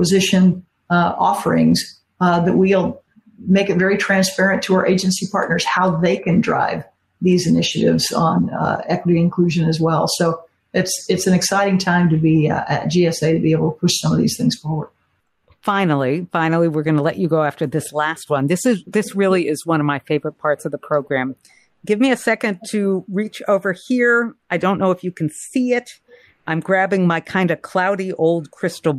acquisition uh, offerings uh, that we'll make it very transparent to our agency partners how they can drive these initiatives on uh, equity inclusion as well. So it's it's an exciting time to be uh, at GSA to be able to push some of these things forward. Finally, finally, we're going to let you go after this last one. This is this really is one of my favorite parts of the program. Give me a second to reach over here. I don't know if you can see it. I'm grabbing my kind of cloudy old crystal